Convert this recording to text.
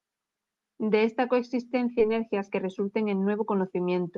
De esta coexistencia sinergias que resulten en nuevo conocimiento,